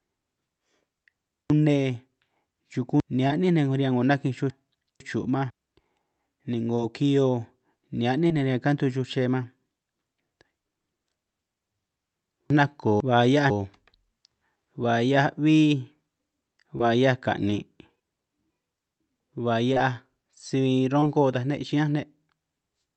chukune ni a'nin nej riñan 'ngo nakinj chucho' man, ni 'ngo kihio ni a'nin ninj riñan kantu chuche man. ba hia'aj nako, ba hia'aj bbi, ba hia'aj ka'nin', ba hia'aj si bin rrongo taj ne' chiñán ne'.